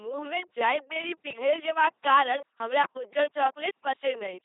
मुँहमे जाइत देरि पिघलि जएबाक कारण हमरा उज्जर चॉकलेट पसिन्न अछि।